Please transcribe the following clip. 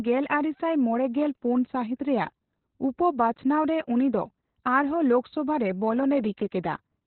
ᱜᱮᱞᱟᱨᱮᱥᱟᱭ ᱢᱚᱲᱮᱜᱮᱞ ᱯᱩᱱ ᱥᱟᱹᱦᱤᱛ ᱨᱮᱭᱟᱜ ᱩᱯᱚᱼᱵᱟᱪᱷᱱᱟᱣ ᱨᱮ ᱩᱱᱤ ᱫᱚ ᱟᱨᱦᱚᱸ ᱞᱳᱠᱥᱚᱵᱷᱟ ᱨᱮ ᱵᱚᱞᱚᱱᱮ ᱨᱤᱠᱟᱹ ᱠᱮᱫᱟ,